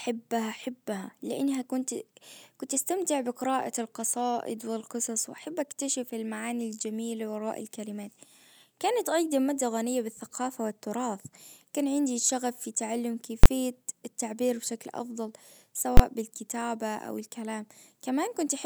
احبها احبها لانها كنت كنت استمتع بقراءة القصائد والقصص واحب اكتشف المعاني الجميلة وراء الكلمات. كانت ايضا مادة غنية بالثقافة والتراث. كان عندي شغف في تعلم كيفية التعبير بشكل افضل سواء بالكتابة او الكلام. كمان كنت